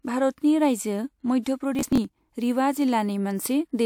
भारतनि रायजो मध्य' प्रदेशनि रिवा जिल्लानि मोनसे